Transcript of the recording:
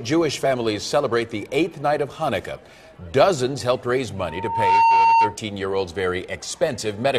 Jewish families celebrate the eighth night of Hanukkah, dozens helped raise money to pay for the 13 year old's very expensive medical